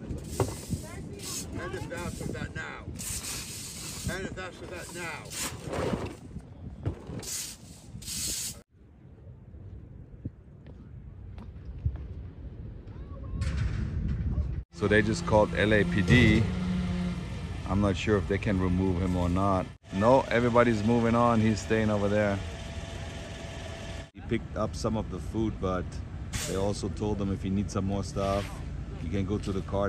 if that's that now. And if that's that now. So they just called LAPD. I'm not sure if they can remove him or not. No, everybody's moving on. He's staying over there. He picked up some of the food, but they also told him if he needs some more stuff, he can go to the car.